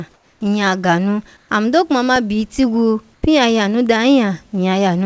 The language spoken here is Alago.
nyya ganu ami do kuma ma byiyi tyigwu pyiya yanu dahin ya, nyya yanu